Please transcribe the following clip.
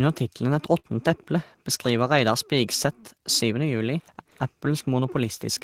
Under tittelen "Et råttent eple" beskriver Reidar Spigseth 7. juli Apples monopolistiske